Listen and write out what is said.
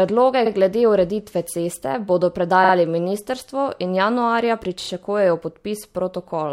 predloge glede ureditve ceste bodo predali ministrstvu in januarja pričakujejo podpis protokola.